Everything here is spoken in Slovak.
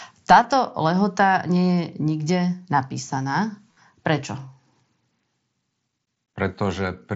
Táto lehota nie je nikde napísaná. Prečo? Pretože pri